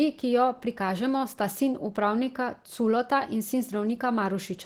ki jo prikažemo, sta sin upravnika Culota in sin zdravnika Marušiča.